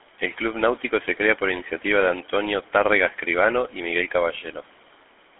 El Club Náutico se crea por iniciativa de Antonio Tárrega Escribano y Miguel Caballero.